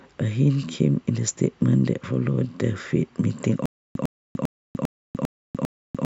A hint came in the statement that followed the fed meeting